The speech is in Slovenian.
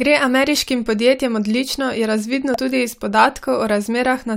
gre ameriškim podjetjem odlično, je razvidno tudi iz podatkov o razmerah na